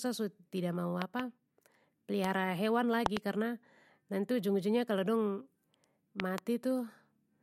tida mau apa plihara hewan lagi karna nanti ujung ujungnya kalo dong mati itu